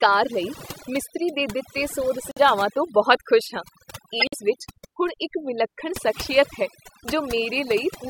ਕਾਰ ਲਈ ਮਿਸਤਰੀ ਦੇ ਦਿੱਤੇ ਸੋਧ ਸੁਝਾਵਾਂ ਤੋਂ ਬਹੁਤ ਖੁਸ਼ ਹਾਂ। ਇਸ ਵਿੱਚ ਹੁਣ ਇੱਕ ਵਿਲੱਖਣ ਸ਼ਖਸੀਅਤ ਹੈ ਜੋ ਮੇਰੇ ਲਈ